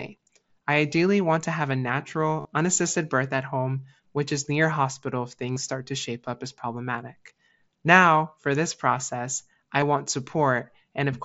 I ideally want to have a natural, unassisted birth at home, which is near hospital if things start to shape up as problematic. Now, for this process, I want support, and of